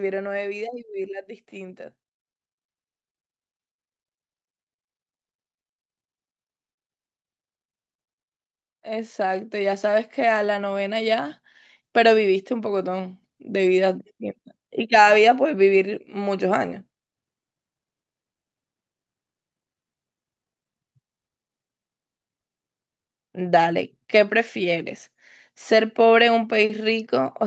Prefiero nueve vidas y vivirlas distintas. Exacto, ya sabes que a la novena ya, pero viviste un pocotón de vidas distintas. Y cada vida puedes vivir muchos años. Dale, ¿qué prefieres? ¿Ser pobre en un país rico o